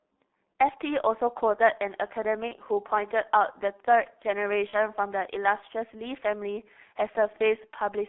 F T also quoted an academic who pointed out the third generation from the illustrious Lee family has surfaced